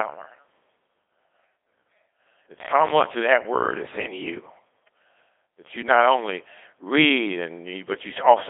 power, it's how much of that Word is in you that you not only read and but you also